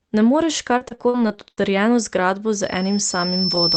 Ne moreš kar tako nad utrjeno zgradbo z enim samim vodom.